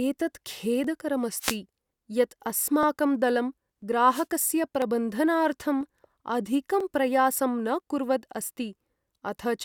एतत् खेदकरम् अस्ति यत् अस्माकं दलं ग्राहकस्य प्रबन्धनार्थम् अधिकं प्रयासं न कुर्वद् अस्ति, अथ